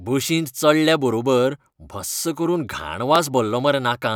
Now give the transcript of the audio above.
बशींत चडल्या बरोबर भस्स करून घाण वास भल्लो मरे नाकांत!